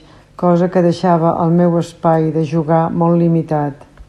cosa que deixava el meu espai de jugar molt limitat.